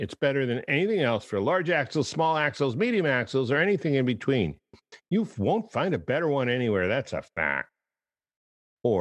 It's better than anything else for large axles, small axles, medium axles, or anything in between. You won't find a better one anywhere. That's a fact. Or